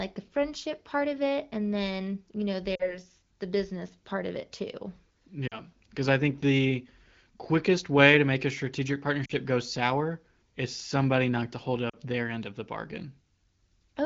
like the friendship part of it and then, you know, there's the business part of it too. Yeah, because I think the quickest way to make a strategic partnership go sour is somebody not to hold up their end of the bargain. Oh,